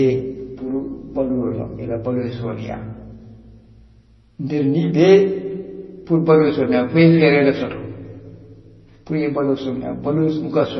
puru i la baluo loŋ i la baluo ye sooneeyaa ntelu niŋ i bee, puru baluo ye sooneeyaa fo i ye feeree le soto puru baluo ye sooneeyaa baluo buka soto